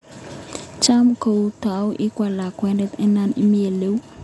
Cham ko tau ing lakwandit anan imi ietu.